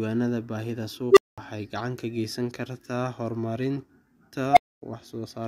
diiwaannada baahida suuqa waxay gacan ka geysan kartaa horumarinta wax soo